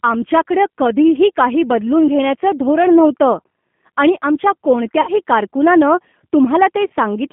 आमच्याकडं कधीही काही बदलून घेण्याचं धोरण नव्हतं आणि आमच्या कोणत्याही कारकूनानं तुम्हाला ते सांगितलं